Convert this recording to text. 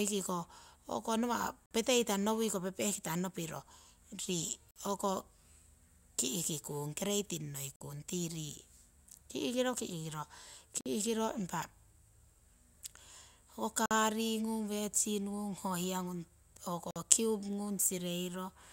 ki'kah peteita nowuiko pehpehkita nopiro rii' ki'kikung cratering noikung tii rii' ki'kiro impa ho kangung virgin ngung. ho hiyangung ho kiupu ngung sireiro